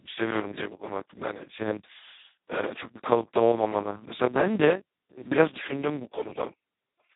seviyorum diye bu konu hakkında hani senin eee, çok bir kalıpta olmamanı. Mesela ben de biraz düşündüm bu konuda.